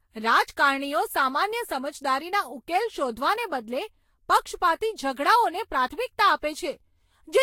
રાજકારણીઓ સામાન્ય સમજદારીના ઉકેલ શોધવાને બદલે પક્ષપાતી ઝઘડાઓને પ્રાથમિકતા આપે છે, તે